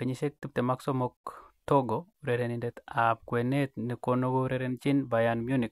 23 (Togo) Urerenindet ni ap kwenet konurerenjin Bayern Munich